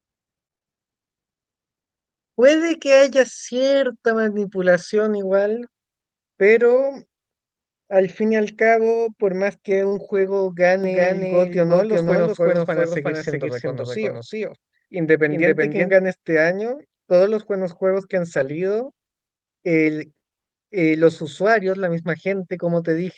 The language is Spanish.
Puede que haya cierta manipulación igual, pero al fin y al cabo, por más que un juego gane el GOTY o no, los buenos juegos van a seguir siendo reconocidos. Independiente quien gane este año, todos los buenos juegos que han salido, el- eh, los usuarios, la misma gente, como te dije,